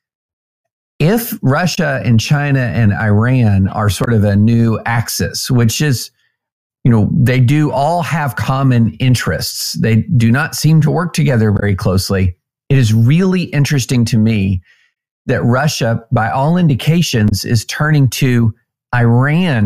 if Russia and China and Iran are sort of a new axis, which is you know, they do all have common interests. They do not seem to work together very closely. It is really interesting to me that Russia, by all indications, is turning to Iran